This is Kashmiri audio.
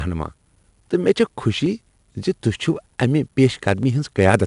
رہنما تہٕ مےٚ چھےٚ خوشی ز تہۍ چھو امہ پیش قدمی ہنزقیادت